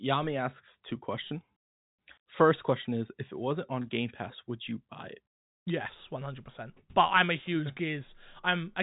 Yami asks two questions. First question is, if it wasn't on Game Pass, would you buy it? Yes, 100%. But I'm a huge Gears. I'm,